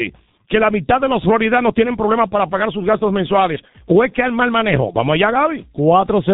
que la mitad de los floridanos tienen problemas para pagar sus gastos mensuales o es que hay mal manejo. Vamos allá, Gaby.